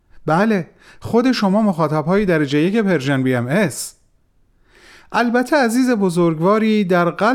بله خود شما مخاطب های درجه یک پرژن بی ام البته عزیز بزرگواری در قلب